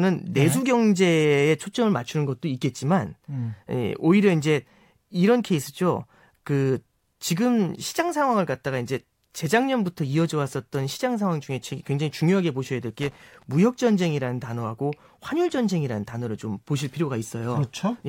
거는 네. 내수 경제에 초점을 맞추는 것도 있겠지만 음. 예, 오히려 이제 이런 케이스죠. 그 지금 시장 상황을 갖다가 이제 재작년부터 이어져 왔었던 시장 상황 중에 굉장히 중요하게 보셔야 될 게 무역 전쟁이라는 단어하고 환율 전쟁이라는 단어를 좀 보실 필요가 있어요. 그렇죠.